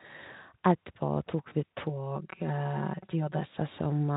Etterpå tok vi toget til Odessa, som...